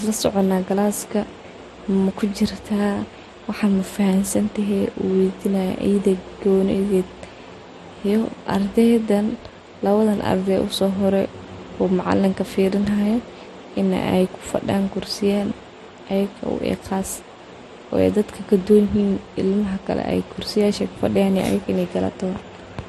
maislasoconah glaska, maifahanten , manigulaceliyaah. Iyo ardeydan lawada ardeyda uguhore in ay kaduwanyihin ardeyda kale ay kalataho.